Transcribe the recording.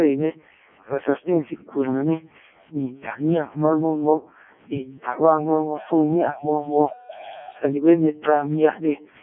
nej ba sarten si-kuran nej, ni taj ni'ñanj maan 'ngoj 'ngoj ni ta ba man 'ngo sun ni'ñanj 'ngoj 'ngoj, sani be nej ta min 'hiaj nej